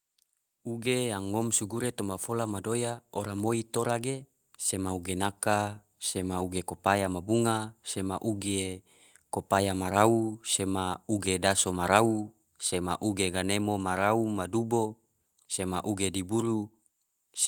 Uge yang ngom so gure toma fola madoya ora moi tora ge sema uge naka, sema uke kopaya ma bunga, sema uge kopaya marau, sema uge daso marau, sema uge ganemo ma rau ma dubo, sema uge diburu,